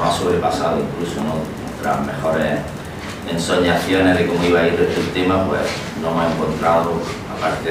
ha sobrepasado incluso, nuestras mejores ensoñaciones de cómo iba a ir el este tema, pues no hemos encontrado, aparte